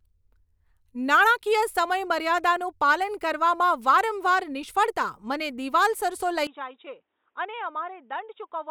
નાણાકીય સમયમર્યાદાનું પાલન કરવામાં વારંવાર નિષ્ફળતા મને દિવાલ સરસો લઈ જાય છે અને અમારે દંડ ચૂકવવો